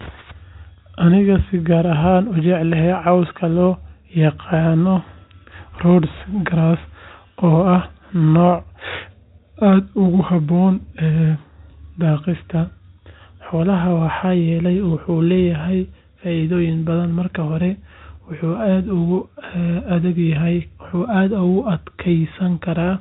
Anigaaba si gaar ah u jecel cawska loo yaqaan Rhodes Grass oo ah nooc aad ugu habboon daaqsinka xoolaha maxaa yeelay wuxuu leeyahay faa’iidooyin badan. Marka hore, wuxuu aad ugu adkaysan karaa